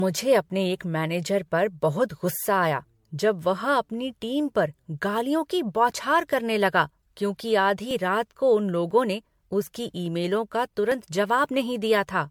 मुझे अपने एक मैनेजर पर बहुत गुस्सा आया जब वह अपनी टीम पर गालियों की बौछार करने लगा क्योंकि आधी रात को उन लोगों ने उसकी ईमेलों का तुरंत जवाब नहीं दिया था।